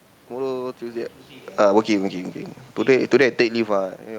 tomorrow Tuesdays ah uh working working working today today I take leave ah then